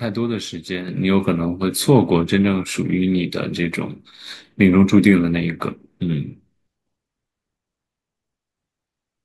太多的时间，你有可能会错过真正属于你的这种命中注定的那一个。嗯